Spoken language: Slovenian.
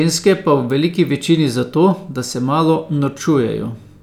Ženske pa v veliki večini zato, da se malo norčujejo.